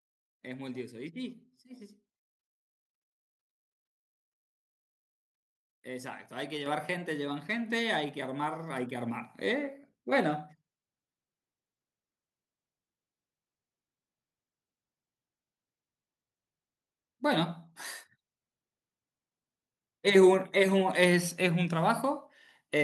es multiuso. Y sí, sí, sí, sí. Exacto. Hay que llevar gente, llevan gente, hay que armar, hay que armar. Eh, bueno, bueno. Es un, es un, es, es un trabajo